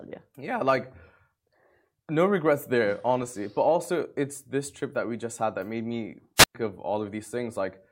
tell you. Yeah, like no regrets there, honestly. But also, it's this trip that we just had that made me of all of these things. Like